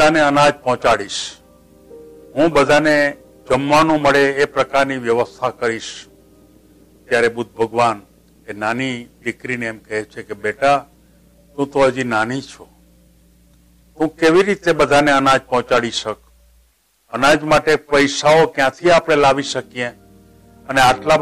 બધાને અનાજ પહોંચાડીશ હું બધાને જમવાનું મળે એ પ્રકારની વ્યવસ્થા કરીશ ત્યારે બુદ્ધ ભગવાન એ નાની દીકરીને એમ કહે છે કે બેટા તું તો હજી નાની છો હું કેવી રીતે બધાને અનાજ પહોંચાડી શક અનાજ માટે પૈસાઓ ક્યાંથી આપણે લાવી શકીએ અને આટલા